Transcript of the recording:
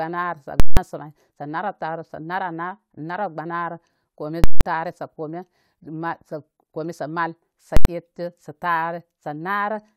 gbənarə sə gbənsə may sə narə taru saə narə naru sə narə gbənarə kome zutarə sə kome kome sə mal sə efte sə tare sə narə